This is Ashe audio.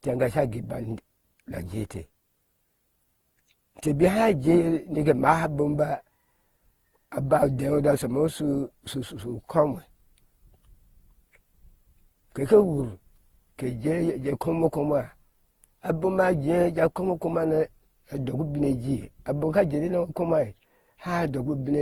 Itengashe sha gui iban ni na jee ete te bik háá nike maha a bomba aba odɛŋo da asho shushu ukɔm keke wur ejee kɔŋwo kɔɔwa abom ajea ja kɔɔwo kɔnwa ná a dok ubin eji a bom ko jee ne nak okɔŋwa ha doki ibɔ ubin